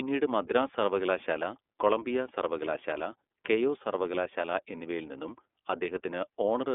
പിന്നീട് മദ്രാസ് സര്വകലാശാല, കൊളംബിയ സര്വകലാശാല, കെയോ സര്വകലാശാല എന്നിവയിൽ നിന്നും അദ്ദേഹത്തിന് ഓണററി